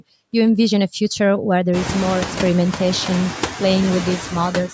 you envision a future where there is more experimentation, playing with these models,